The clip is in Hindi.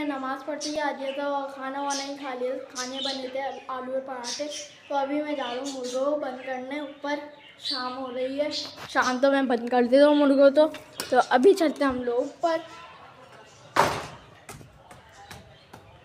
नमाज़ पढ़ती ही आ गया था और खाना वाना ही खा लिया खाने बन लेते आलू के पराठे तो अभी मैं जा रहा हूँ मुर्गों को बंद करने ऊपर शाम हो रही है शाम तो मैं बंद कर देता हूँ मुर्गो तो तो अभी चलते हैं हम लोग ऊपर